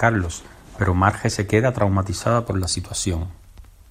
sacarlos, pero Marge se queda traumatizada por la situación.